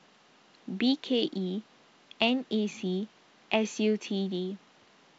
B K E N A C S U T D